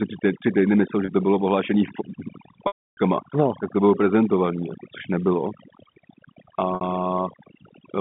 si tři, tři týdny myslel, že to bylo ohlášený fanouškama. No. Tak to bylo prezentovaný, jako, což nebylo. A